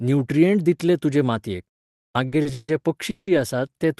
nutrient दितले तुजे मातयेक, मागीर जे पक्षी आसात ते